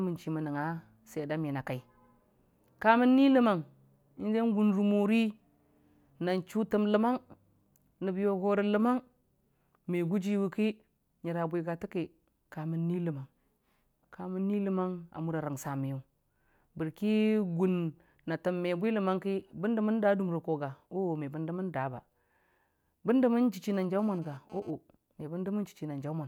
nui ləmomg kamən nui ləmang ngən gun rə mori nan chu təm kwetəre ki kən sotəna kojiyʊ mo kən wʊna nəb yogore nən me bwigate we ki kəmən nui ləmang ka mən nui ləman a rəngsa miyʊ bərki gʊn na təm me bwiləmang ki oo mebən da dum mebən dəmən da oo bən dəmən chichi nan Jau mwam gaoo mebən dəmən chichi nan Jau mwan